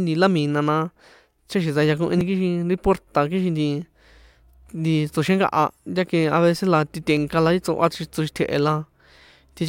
nti lamina na ticháxi̱n tsꞌayakoheni kixin ri puerta, kixin nti, nti tsoxenkaha, ya ke avece la tite̱nka la í chroha tsoxi tsoxitje̱he̱, la